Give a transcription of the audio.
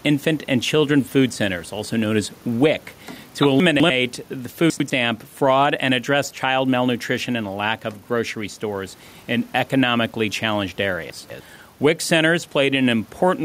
Infant, and Children Food Centers, also known as WIC, to eliminate the food stamp fraud and address child malnutrition and a lack of grocery stores in economically challenged areas. WIC centers played an important